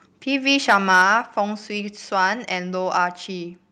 P V Sharma Fong Swee Suan and Loh Ah Chee